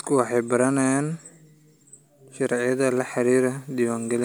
waxay baranayaan sharciyada la xiriira diiwaangelinta.